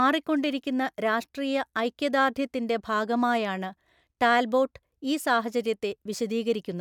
മാറിക്കൊണ്ടിരിക്കുന്ന രാഷ്ട്രീയ ഐക്യദാർഢ്യത്തിന്‍റെ ഭാഗമായാണ് ടാൽബോട്ട് ഈ സാഹചര്യത്തെ വിശദീകരിക്കുന്നത്.